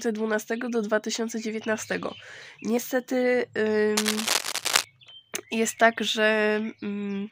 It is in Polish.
2012 do 2019. Niestety ym, jest tak, że, ym, mm,